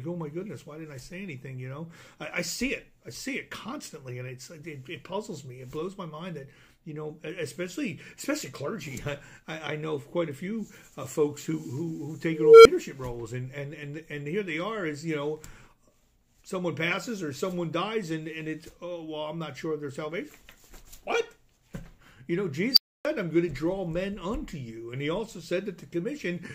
oh my goodness, why didn't I say anything? You know, I, I see it, I see it constantly, and it's it, it, puzzles me, it blows my mind that you know, especially especially clergy. I, I know quite a few uh, folks who who who take leadership roles, and and and and here they are, is you know. Someone passes or someone dies, and, and it's, oh, well, I'm not sure of their salvation. What? You know, Jesus said, I'm going to draw men unto you. And he also said that the commission